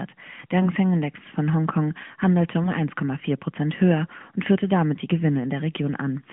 Der Hang Seng Index von Hongkong handelte um 1,4 Prozent höher und führte damit die Gewinne in der Region an,